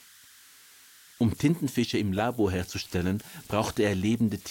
Um Tintenfische im Labor herzustellen, brauchte er lebende